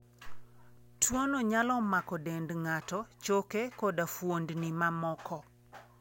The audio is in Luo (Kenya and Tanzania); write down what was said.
Tuwono nyalo mako dend ng'ato, choke, koda fuondni mamoko.